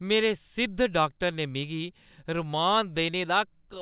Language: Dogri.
मेरे सिद्ध डाक्टर ने मिगी रमान देने दा